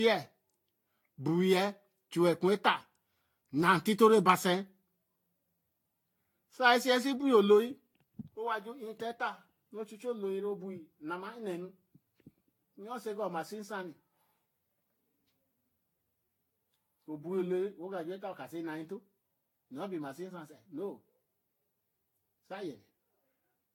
ye. bur yen chuwa ku efa, na ntito re ba-se so a-ō se-ar se buu-e o looyi wen wa ju e te etta, ro chu loo yi ru buyi nama e nēe nu yor se be koo ma se nsan re, buyi olooyi wenju etta kōo ka se na nto no, sa yenre,